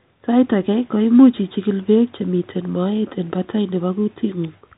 sait agei, koimuch ichikil beek chemiten moet en batai nebo gutit ngung